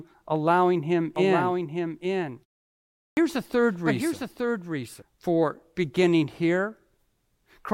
allowing him in? here's a third reason for beginning here